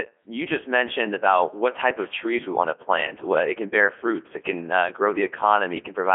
you just mentioned about what type of trees we want to plant. What it can bear fruits, it can uh, grow the economy, can